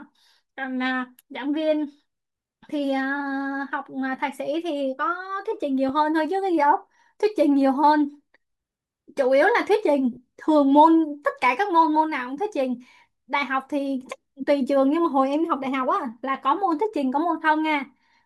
Ờ. còn à, giảng viên thì à, học mà thạc sĩ thì có thuyết trình nhiều hơn thôi chứ cái gì đâu thuyết trình nhiều hơn chủ yếu là thuyết trình thường môn tất cả các môn môn nào cũng thuyết trình đại học thì chắc tùy trường nhưng mà hồi em học đại học á là có môn thuyết trình có môn không nha